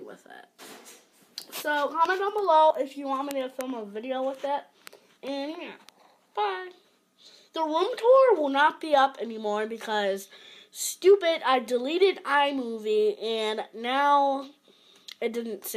with it. So comment down below if you want me to film a video with it. And yeah, bye. The room tour will not be up anymore because stupid, I deleted iMovie and now it didn't save